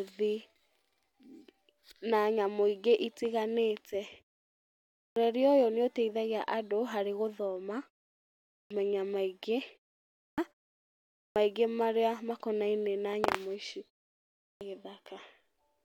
na nyamũ ingĩ itiganĩte. Ũroreri ũyũ nĩũteithagia andũ harĩ gũthoma, kũmenya maingĩ maingĩ marĩa makonainiĩ na nyamũ ici gĩthaka.